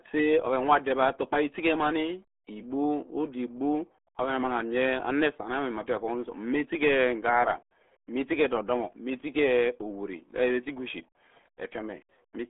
asei oven we adebe to gba etig ee mani igbu udaa igbu oven we ammang aye ano saniwe nne etig ee nghara mm etig ee edodomo mme efiame efiame mme ike